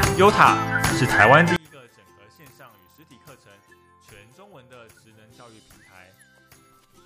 y o t a 是台湾第一个整合线上与实体课程、全中文的职能教育平台。